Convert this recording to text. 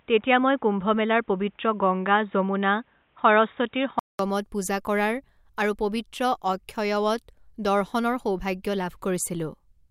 তেতিয়া মই কুম্ভমেলাৰ পবিত্ৰ গংগা যমুনা সৰস্বতীৰ সংগমত পূজা কৰাৰ আৰু পবিত্ৰ অক্ষয়ৱট দৰ্শনৰ সৌভাগ্য লাভ কৰিছিলো।